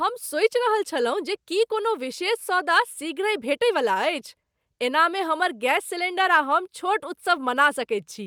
हम सोचि रहल छलहुँ जे की कोनो विशेष सौदा शीघ्रहि भेटैवला अछि। एहनामे हमर गैस सिलेंडर आ हम छोट उत्सव मना सकैत छी!